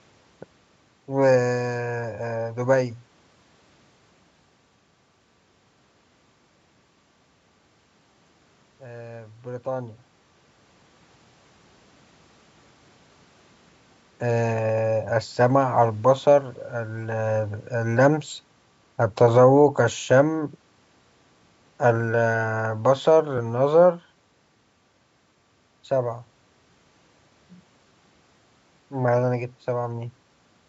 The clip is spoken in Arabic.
و آه دبي آه بريطانيا آه السمع البصر ال- اللمس التذوق الشم البصر النظر سبعة ما أنا جبت سبعة منين